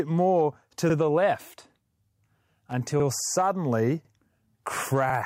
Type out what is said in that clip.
more to the left, until suddenly, crack,